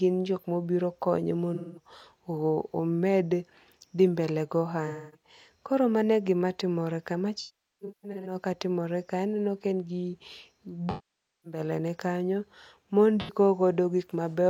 gin jok mobiro konye mondo omed dhi mbele[sc] gohande. Koro mano e gima timore ka. Machielo gimaneno katimore ka. Aneno ka en gi mbele ne kanyo mondiko godo gik mabeyo